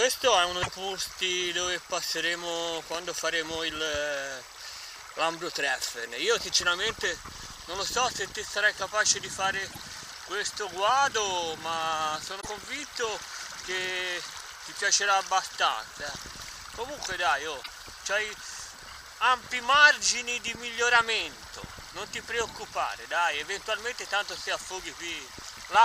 questo è uno dei posti dove passeremo quando faremo il eh, Lambro Treffen. Io sinceramente non lo so se ti sarai capace di fare questo guado, ma sono convinto che ti piacerà abbastanza. Comunque dai, oh, c'hai ampi margini di miglioramento, non ti preoccupare, dai, eventualmente tanto ti affoghi qui.